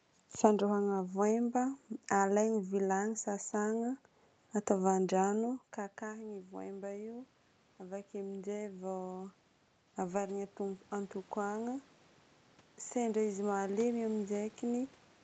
Fandrahoagna voemba: alaigna vilagny sasagna, ataovan-drano, kakahigna voemba io, avake aminjay vao avarigna antokogna. Sendra izy malemy aminjaiky igny,